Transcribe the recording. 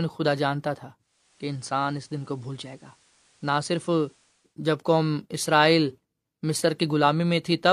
خدا جانتا تھا کہ انسان اس دن کو بھول جائے گا نہ صرف جب قوم اسرائیل مصر کی غلامی میں تھی